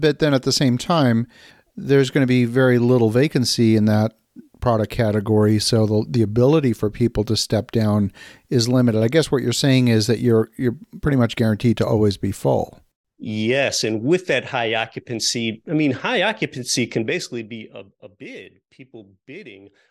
then at the same time, there's going to be very little vacancy in that product category, so the, the ability for people to step down is limited. I guess what you're saying is that you're you're pretty much guaranteed to always be full. Yes, and with that high occupancy, I mean high occupancy can basically be a, a bid, people bidding